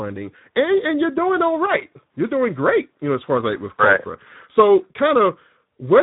and and you're doing all right you're doing great you know as far as like with copra right. so kind of where